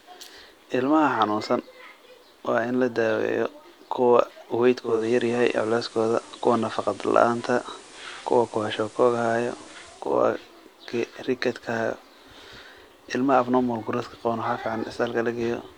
Ilmaha xanuunsan, waa in ladaaweyo, kuwa weight kooda yar yahay, culeeskooda, kuwa nafaqa laanta, kuwa kwashiorkor haayo, kuwa rickets haayo, ilmaha waxaa fican isbitaalka in lageeyo,